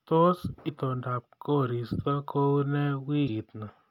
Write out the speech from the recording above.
Tos itondab koristo koune wiikitni